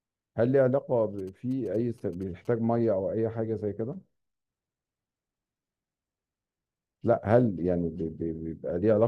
هل ليه علاقة ب- في أي است- بيحتاج مية أو أي حاجة زي كده؟ لا هل يعني بي- بي- بيبقى ليه علاقة